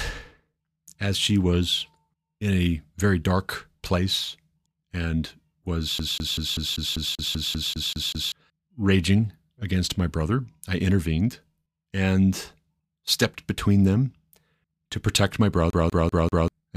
as she was in a very dark place and was raging against my brother. I intervened and stepped between them to protect my brother.